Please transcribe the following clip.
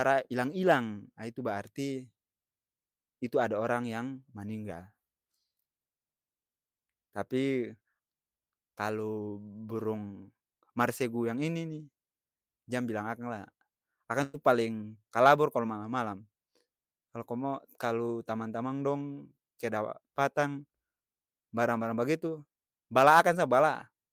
suara ilang-ilang, a itu brarti itu ada orang yang maninggal. Tapi kalu burung marsegu yang ini ni, jang bilang akang lai. Akang tu paleng kalabor kalo malam-malam. Kalo komong, kalo tamang-tamang dong kedapatan barang-barang bagitu, bala akang sa, bala.